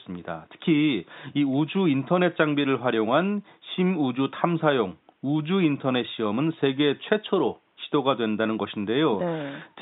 있습니다. 특히 이 우주 인터넷 장비를 활용한 심우주 탐사용 우주 인터넷 시험은 세계 최초로 시도가 된다는 것인데요. 네.